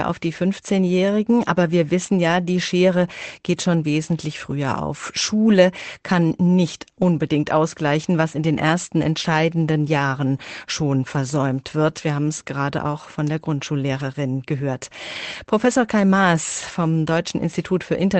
auf die 15-Jährigen, aber wir wissen ja, die Schere geht schon wesentlich früher auf. Schule kann nicht unbedingt ausgleichen, was in den ersten entscheidenden Jahren schon versäumt wird. Wir haben es gerade auch von der Grundschullehrerin gehört. Professor Kai Maas vom Deutschen Institut für